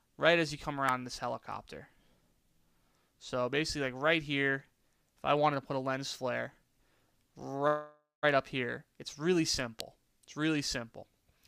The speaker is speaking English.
Right as you come around this helicopter. So basically like right here, if I wanted to put a lens flare, right up here. It's really simple. It's really simple.